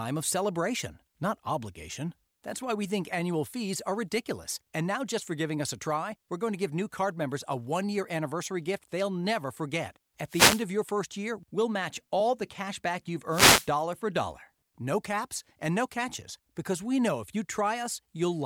time of celebration, not obligation. That's why we think annual fees are ridiculous. And now, just for giving us a try, we're going to give new card members a one year anniversary gift they'll never forget. At the end of your first year, we'll match all the cash back you've earned dollar for dollar. No caps and no catches, because we know if you try us, you'll